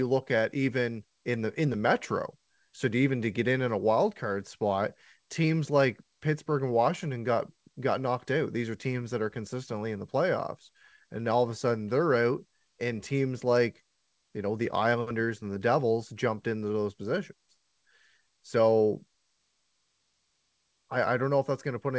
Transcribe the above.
look at even in the in the Metro. So to even to get in in a wild card spot, teams like Pittsburgh and Washington got got knocked out. These are teams that are consistently in the playoffs, and all of a sudden they're out. And teams like you know the Islanders and the Devils jumped into those positions. So I, I don't know if that's going to put